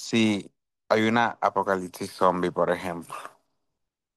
si hay una apocalipsis zombie, por ejemplo?